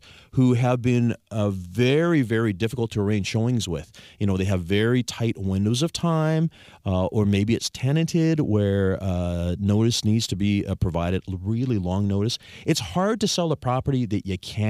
who have been uh, very, very difficult to arrange showings with. You know, they have very tight windows of time uh, or maybe it's tenanted where uh, notice needs to be uh, provided, really long notice. It's hard to sell a property that you can't